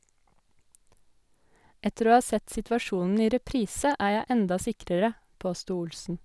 - Etter å ha sett situasjonen i reprise, er jeg enda sikrere, påsto Olsen.